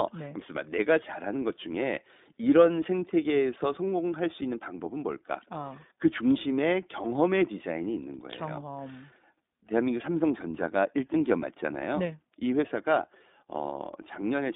네. 내가 잘하는 것 중에 이런 생태계에서 성공할 수 있는 방법은 뭘까? 어. 그 중심에 경험의 디자인이 있는 거예요. 경험. 대한민국 삼성전자가 1등 기업 맞잖아요. 네. 이 회사가 어 작년에